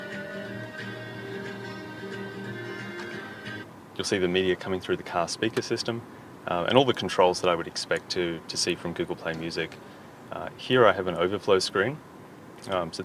you'll see the media coming through the car speaker system, uh, and all the controls that I would expect to, to see from Google Play Music. Uh, here I have an overflow screen, um, so